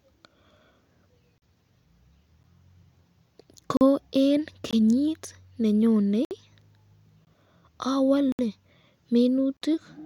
ko eng kenyit nenyone awake minutik